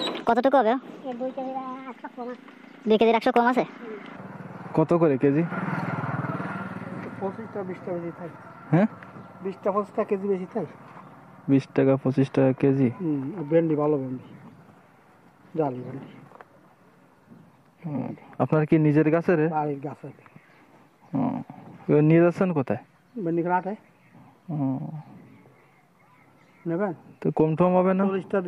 কতটুকু হবে দুই কেজির একশো কম আছে কত করে কেজি পঁচিশটা বিশটা বেশি থাকে হ্যাঁ বিশটা পঁচিশটা কেজি বেশি থাকে বিশ টাকা পঁচিশ টাকা কেজি হুম, ভেন্ডি ভালো ভেন্ডি জালি ভেন্ডি হুম। আপনার কি নিজের গাছের বাড়ির গাছে হুম। এবার নিয়ে যাচ্ছেন কোথায় ভেন্ডি রাটে হুম। নেবেন তো কম টম হবে না চল্লিশটা